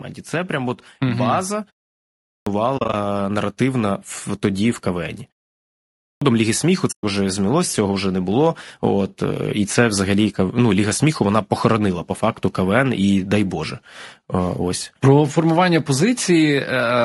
команді. Це прям от mm-hmm. база, існувала наративна в тоді в КВНі. приходом Ліги сміху це вже змілося, цього вже не було. От, е, І це взагалі ну, Ліга сміху вона похоронила по факту КВН і дай Боже. Е, ось Про формування позиції е,